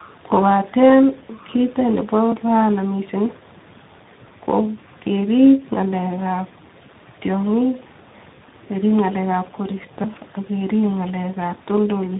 kobaten kii any nebo raani missing kokerib ngalek ab tyongik, kerib ngalek koristo ak kerib ngale ab toltolisyet